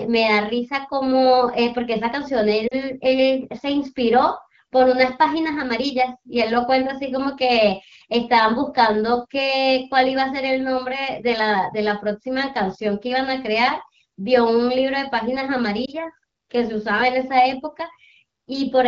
me da risa como, eh, porque esa canción él, él se inspiró. por unas páginas amarillas y él lo cuenta así como que estaban buscando que, cuál iba a ser el nombre de la, de la próxima canción que iban a crear vio un libro de páginas amarillas que se usaba en esa época y por